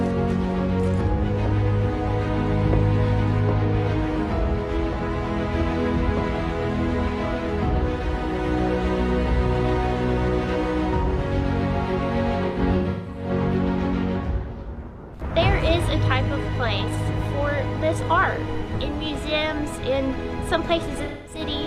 a type of place for this art. In museums, in some places in city,